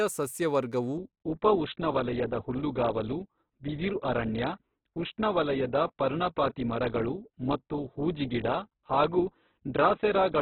ಸಸ್ಯವರ್ಗವು ಉಪಉಷ್ಣವಲಯದ ಹುಲ್ಲುಗಾವಲು, ಬಿದಿರು ಅರಣ್ಯ, ಉಷ್ಣವಲಯದ ಪರ್ಣಪಾತಿ ಮರಗಳು ಮತ್ತು ಹೂಜಿಗಿಡ ಹಾಗೂ ಡ್ರಾಸೆರಾಗಳಂತಹ